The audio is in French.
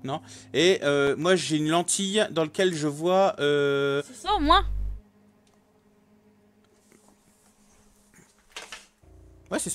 Non Et euh, moi, j'ai une lentille dans laquelle je vois... Euh, c'est ça, au moins Ouais, c'est